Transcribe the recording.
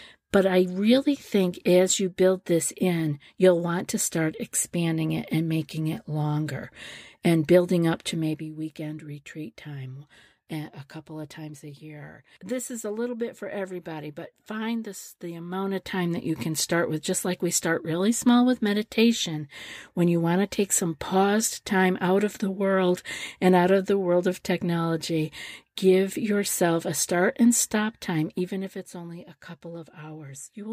But I really think as you build this in, you'll want to start expanding it and making it longer and building up to maybe weekend retreat time, a couple of times a year. This is a little bit for everybody, but find this the amount of time that you can start with, just like we start really small with meditation. When you want to take some paused time out of the world and out of the world of technology, give yourself a start and stop time, even if it's only a couple of hours. You